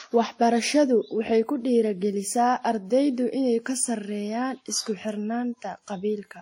Waxbarashadu waxay ku dhiirigelisaa ardaydu inay ka sarreeyaan isku-xidhnaanta qabiilka.